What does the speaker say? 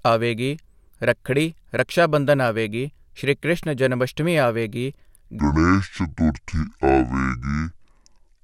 ਆਵੇਗੀ, ਰੱਖੜੀ ਰਕਸ਼ਾ ਬੰਧਨ ਆਵੇਗੀ, ਸ਼੍ਰੀਕ੍ਰਿਸ਼ਨ ਜਨਮ ਅਸ਼ਟਮੀ ਆਵੇਗੀ, ਗਣੇਸ਼ ਚਤੁਰਥੀ ਆਵੇਗੀ,